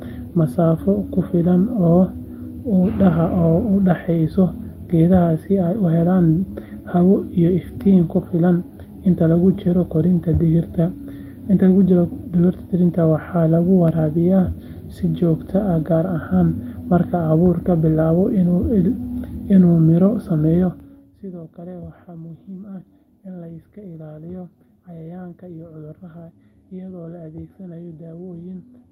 geedahu u helan bacrimin in laiska ilaliyo cayayanka iyaga oo la adhegsanaya dawoyin